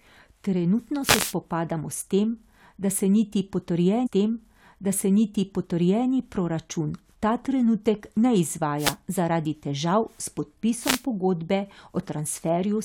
Trenutno se spopadamo s tem, da se niti potrjeni proračun ta trenutek ne izvaja zaradi težav s podpisom pogodbe o transferju